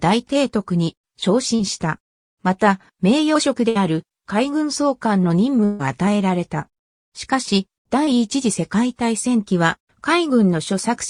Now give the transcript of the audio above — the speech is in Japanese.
大帝督に昇進した。また、名誉職である海軍総監の任務も与えられた。しかし、第一次世界大戦期は海軍の諸作